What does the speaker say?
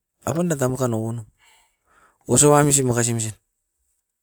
Apan tamaran ou-on, osia amisin.